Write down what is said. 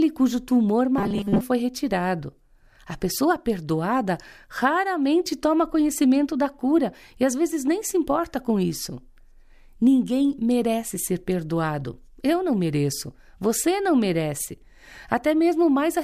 cujo tumor maligno foi retirado. A pessoa perdoada raramente toma conhecimento da cura e às vezes nem se importa com isso. Ninguém merece ser perdoado. Eu não mereço. Você não merece. Até mesmo o mais